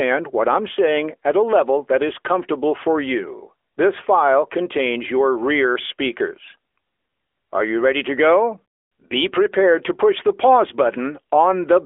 what I'm saying at a level that is comfortable for you. This file contains your rear speakers. Are you ready to go? Be prepared to push the pause button on the